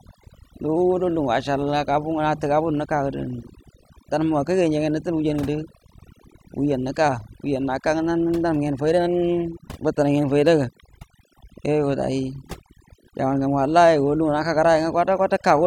dugudo langə acəlya gabo atəal gabu gərə nəka gərə lugu ngə akay ganja gyen nətəal hujjan gərə nəka, hujjan nəka, hujjan naka ngwə nan dan gyan fayda bətənay gyen fayda gu yuoyu ga day jama’a ngamu gə halla yuo go lugungə naka kəra yangə kwata kwata kaguə